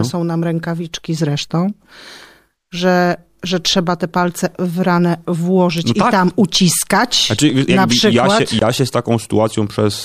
są nam rękawiczki zresztą, że że trzeba te palce w ranę włożyć no i tak. tam uciskać. Znaczy, na przykład. Ja się, ja się z taką sytuacją przez